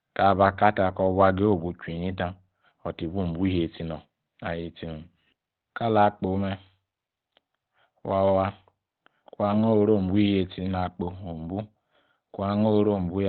kaa'ta kor ba gaye ochu- nyita oti'mbu iyetsi nor ali yistsi nom. Kali akpo- me, wa wa'kw angoor korw o'bu iyetsi na akpo wumbu kun angoor korw ombuya